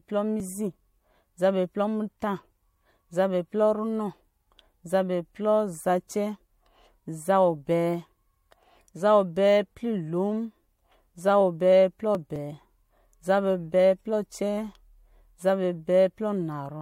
plɔ mizi, zabɛ plɔ muta, zabɛ plɔ runɔ, zabɛ plɔ zacɛ, zabɛ abaa, zabɛ abɛɛ plɔ lo, zabɛ abɛɛ plɔ abɛɛ, zabɛ bɛɛ plɔ acɛɛ, zabɛ abɛɛ plɔ anaarɔ,